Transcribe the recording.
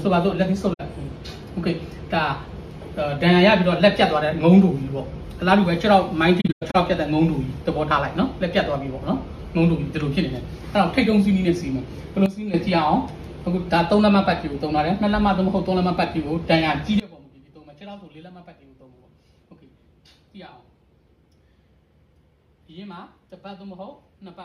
ဆိုပါစို့လက်ကြီးဆုပ်ုက်โอเคဒါဒဏ်ရာရပြီးတော့လက်ပြတ်သွားတဲ့ငုံတူကြီးပေါ့အလားတူပဲခြေထောက်မိုင်းထိပြီးတော့ခြေထောက်ပြတ်တဲ့ငုံတူကြီးသဘောထားလိုက်နော်လက်ပြတ်သွားပြီပေါ့နော်ငုံတူကြီးဒီလိုဖြစ်နေတယ်အဲ့တော့ထိတ်တုံးစီးနည်းနဲ့စီးမယ်ဘယ်လိုစီးလဲကြည့်အောင်အခုဒါ၃လက်မပတ်တီကိုသုံးတာလေ၂လက်မသုံးမဟုတ်၃လက်မပတ်တီကိုတန်ရကြီးတဲ့ပုံမျိုးပြီးသုံးမယ်ခြေလောက်ဆို၄လက်မပတ်တီကိုသုံးမှာပေါ့โอเคကြည့်အောင်ဒီရင်မှာတစ်ပတ်သို့မဟုတ်နှစ်ပတ